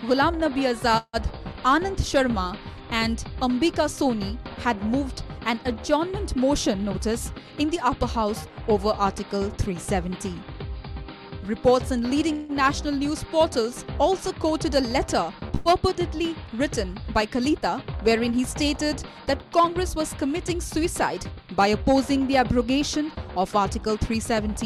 Ghulam Nabi Azad, Anand Sharma, and Ambika Soni, had moved an adjournment motion notice in the upper house over Article 370. Reports in leading national news portals also quoted a letter purportedly written by Kalita wherein he stated that Congress was committing suicide by opposing the abrogation of Article 370.